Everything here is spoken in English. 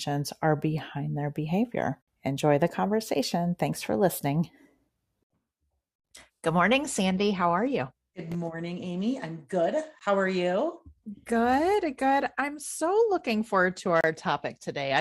are behind their behavior? Enjoy the conversation. Thanks for listening. Good morning, Sandy. How are you? Good morning, Amy. I'm good. How are you? Good, good. I'm so looking forward to our topic today. I've